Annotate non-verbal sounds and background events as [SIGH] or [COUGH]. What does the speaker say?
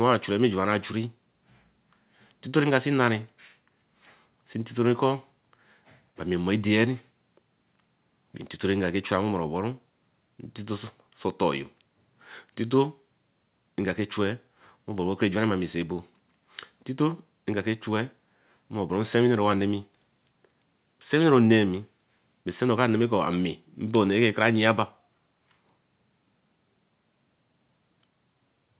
swan bay churemi gwan a jii ntite nga see nnari bay ntito nko nka gbo enu redien ntito nka juwanye sey bo ntito rey nka see chuey beran nsewine wey owa nee me, nsewine re nemi bey nsewini aewe nemi kara yeaba [HESITATION]